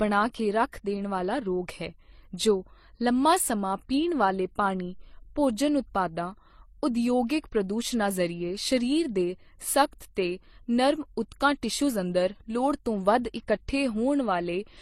ਬਣਾ ਕੇ ਰੱਖ ਦੇਣ ਵਾਲਾ ਰੋਗ ਹੈ ਜੋ ਲੰਮਾ ਸਮਾਂ ਪੀਣ ਵਾਲੇ ਪਾਣੀ ਭੋਜਨ ਉਤਪਾਦਾਂ ਉਦਯੋਗਿਕ ਪ੍ਰਦੂਸ਼ਣਾਂ ਜ਼ਰੀਏ ਸਰੀਰ ਦੇ ਸਖ਼ਤ ਤੇ ਨਰਮ ਊਤਕਾਂ ਟਿਸ਼ੂਜ਼ ਅੰਦਰ ਲੋੜ ਤੋਂ ਵੱਧ ਇਕੱਠੇ ਹੋਣ ਵਾਲੇ